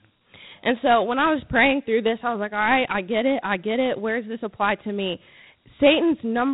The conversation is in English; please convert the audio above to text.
and so when i was praying through this i was like all right i get it i get it where's this apply to me satan's number